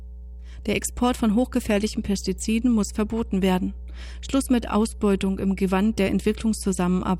Der Export von hochgefährlichen Pestiziden muss verboten werden. Schluss mit Ausbeutung im Gewand der Entwicklungszusammenarbeit.